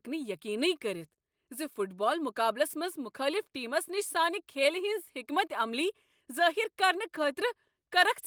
ہیکہٕ نہٕ یقینٕی کٔرتھ زِ فٹ بال مقابلس منٛز مخٲلف ٹیمس نش سانہ کھیلِ ہٕنز حکمت عملی ظٲہر کرنہٕ خٲطرٕ کریکھ